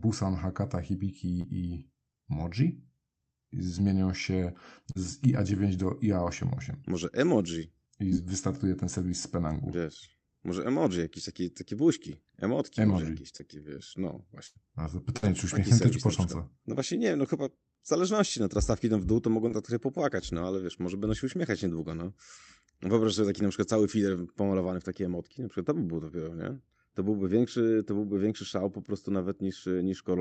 Busan, Hakata, Hibiki i Moji. Zmienią się z IA9 do IA88. Może emoji? i wystartuje ten serwis z Penangu. Wiesz, może emoji jakieś, takie, takie buźki, emotki emoji. może jakieś takie, wiesz, no właśnie. A to pytanie, czy no, uśmiechnięte, czy płaczące? No właśnie nie no chyba w zależności, no teraz stawki idą w dół, to mogą tak trochę popłakać, no ale wiesz, może będą się uśmiechać niedługo, no. Wyobraź sobie taki na przykład cały feeder pomalowany w takie emotki, na przykład to by było dopiero, nie? To byłby większy, to byłby większy szał po prostu nawet niż, niż kolor,